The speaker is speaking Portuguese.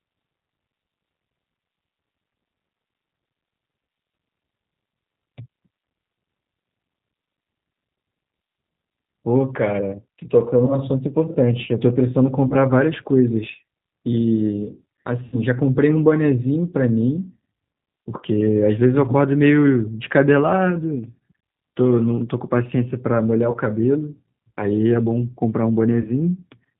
pô, cara, tu tocou num assunto importante. Eu tô precisando comprar várias coisas. E, assim, já comprei um bonezinho pra mim, porque às vezes eu acordo meio descabelado, tô, não tô com paciência pra molhar cabelo. Aí é bom comprar um bonezinho.